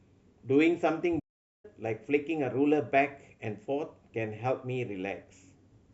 doing something like flicking a ruler back and forth can help me relax